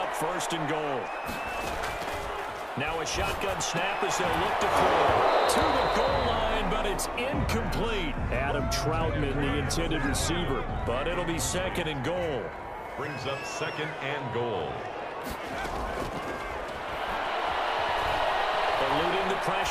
up first and goal. Now a shotgun snap as they look to throw. To the goal line, but it's incomplete. Adam Trautman, the intended receiver. But it'll be second and goal. Brings up second and goal. Eluding the pressure